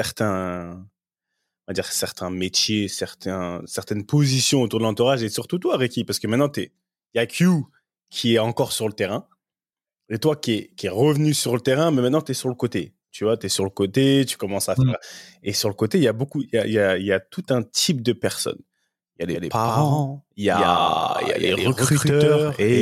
certains, on va dire certains métiers, certains, certaines positions autour de l'entourage et surtout toi, Ricky, parce que maintenant t'es, il y a Q qui est encore sur le terrain. Et toi qui est, revenu sur le terrain, mais maintenant tu es sur le côté. Tu vois, tu es sur le côté, tu commences à mm. faire. Et sur le côté, il y a beaucoup, il y a, tout un type de personnes. Il y a les parents, il y a, les recruteurs et il